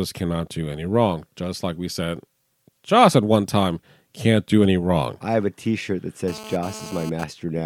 cannot do any wrong. Just like we said, Joss at one time can't do any wrong. I have a T-shirt that says "Joss is my master